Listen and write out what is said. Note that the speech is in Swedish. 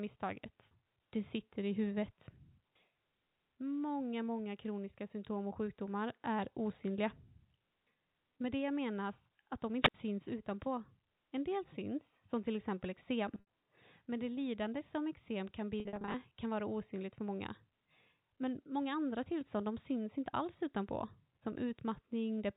misstaget. Det sitter i huvudet. Många, många kroniska symptom och sjukdomar är osynliga. Med det menas att de inte syns utanpå. En del syns, som till exempel eksem. Men det lidande som eksem kan bidra med kan vara osynligt för många. Men många andra tillstånd de syns inte alls utanpå, som utmattning,